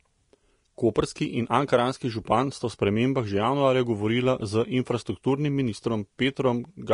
Koprski in ankaranski župan sta o spremembah že januarja govorila z infrastrukturnim ministrom Petrom